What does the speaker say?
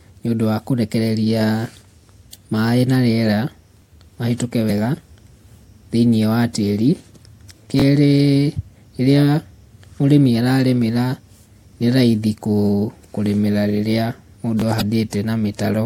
nĩũndũ wa kũrekereria maaĩ na rĩera mahĩtũke wega thĩiniĩ wa tĩĩri. Kerĩ, rĩrĩa mũrĩmi ararĩmĩra nĩ raithi kũrĩmĩra rĩrĩa mũndũ ahandĩte na mĩtaro.